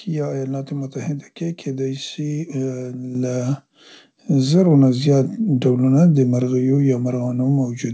یا ایالات متحده کې کیدای سي ی له زرو نه زیات ډولنه د مرغیو یا مرغانو موجود